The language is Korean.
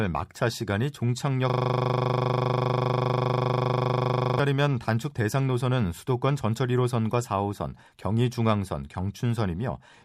막차 시간이 종착역 따르면 단축 대상 노선은 수도권 전철 1호선과 4호선, 경의중앙선, 경춘선이며